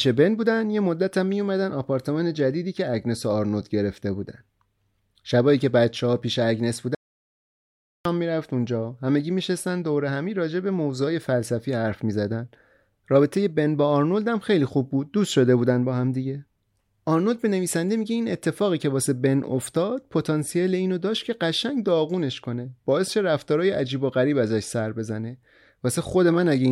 بن بودن یه مدت هم می اومدن آپارتمان جدیدی که اگنس و آرنود گرفته بودن شبایی که بچه ها پیش اگنس بودن شام میرفت اونجا همگی شستن دور همی راجع به موضوعی فلسفی حرف میزدن رابطه بن با آرنولد هم خیلی خوب بود دوست شده بودن با هم دیگه آرنولد به نویسنده میگه این اتفاقی که واسه بن افتاد پتانسیل اینو داشت که قشنگ داغونش کنه باعث چه رفتارهای عجیب و غریب ازش سر بزنه واسه خود من اگه این